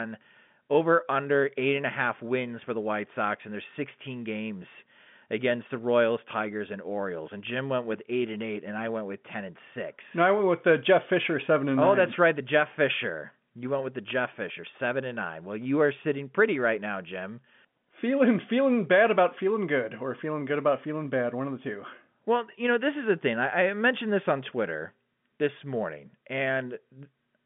over under eight and a half wins for the White Sox, and there's 16 games against the Royals, Tigers, and Orioles. And Jim went with eight and eight, and I went with ten and six. No, I went with the uh, Jeff Fisher seven and. Oh, nine. that's right, the Jeff Fisher. You went with the Jeff Fisher seven and nine. Well, you are sitting pretty right now, Jim. Feeling feeling bad about feeling good, or feeling good about feeling bad. One of the two. Well, you know, this is the thing. I, I mentioned this on Twitter this morning, and